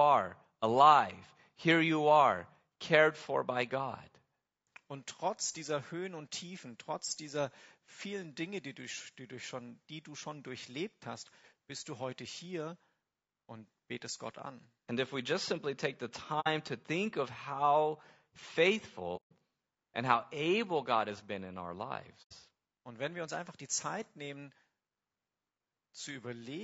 are, alive. Here you are, cared for by God. Und trotz dieser Höhen und Tiefen, trotz dieser vielen Dinge, die du, die, du schon, die du schon durchlebt hast, bist du heute hier und betest Gott an. And if we just simply take the time to think of how faithful and how able God has been in our lives. Und wenn wir uns einfach die Zeit nehmen, zu überlegen